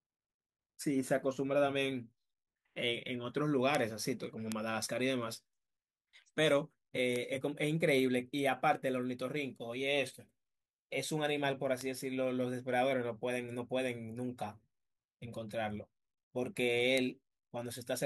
Sí, se acostumbra también eh, en otros lugares, así to- como Madagascar y demás, pero eh, es, com- es increíble. Y aparte, el ornitorrinco, oye esto. es un animal, por así decirlo, los depredadores no pueden, no pueden nunca encontrarlo, porque él, cuando se está